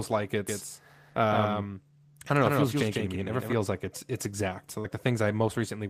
like it's. Um, I don't know. It feels janky to me. It never feels like it's it's exact. Like the things I most recently